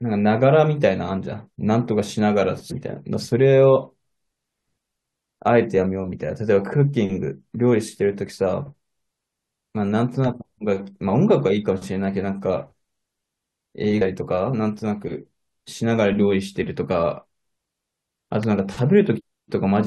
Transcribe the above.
なんかながらみたいなのあんじゃん。なんとかしながらすみたいな。それを、あえてやめようみたいな。例えばクッキング、料理してるときさ、まあなんとなく音楽、まあ音楽はいいかもしれないけど、なんか映たりとか、なんとなくしながら料理してるとか、あとなんか食べるときとかマジ